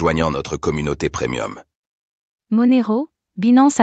rejoignant notre communauté premium. Monero, Binance annonce